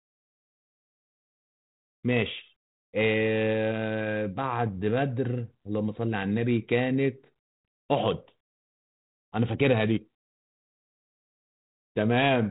ماشي آه بعد بدر اللهم صل على النبي كانت احد انا فاكرها دي تمام